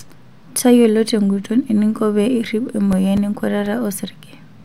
Tayiolo tenguton eninko pee irip emoyian enkuatata osarge.